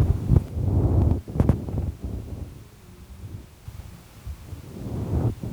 Tos nee kabarunoik ap miondoop tigitik komeweguu korotik chekakopais komie?